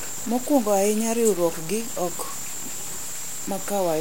Mokwongo ahinya riuruok gi ok makawaida.